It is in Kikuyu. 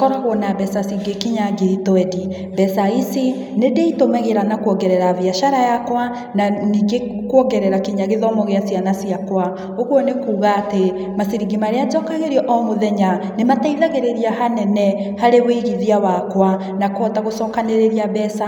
gakoragwo na mbeca cingĩkinya ngiri twendi. Mbeca ici nĩ ndĩitũmagĩra na kũongerera mbiacara yakwa na ningĩ kũongerera kinya gĩthomo gĩa ciana ciakwa. Ũguo ni kuuga atĩ, maciringi marĩa njokagĩrio o mũthenya, nĩmateithagĩrĩria hanene, harĩ wĩigithia wakwa, na kũhota gũcokanĩrĩria mbeca,